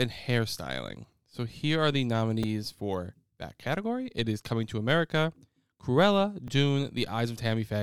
and hairstyling. So here are the nominees for that category. It is Coming to America, Cruella, Dune, The Eyes of Tammy Faye,